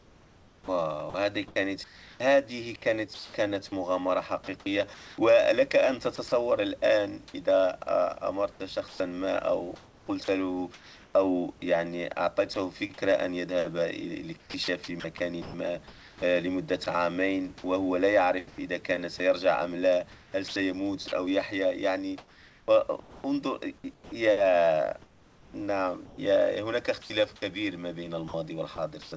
واو هذه كانت هذه كانت كانت مغامرة حقيقية ولك أن تتصور الآن إذا آه، أمرت شخصا ما أو قلت له أو يعني أعطيته فكرة أن يذهب إلى- لاكتشاف مكان ما آه، لمدة عامين وهو لا يعرف إذا كان سيرجع أم لا هل سيموت أو يحيا يعني وانظر يا نعم يا هناك اختلاف كبير ما بين الماضي والحاضر